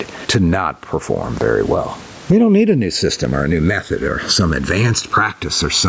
to not perform very well. We don't need a new system or a new method or some advanced practice or